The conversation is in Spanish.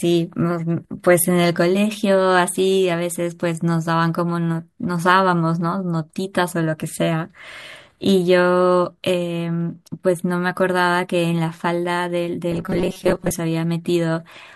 sí, mm, pues en el colegio así a veces pues nos daban como no, nos dábamos, ¿no? Notitas o lo que sea. Y yo em, pues no me acordaba que en la falda del, del colegio pues había metido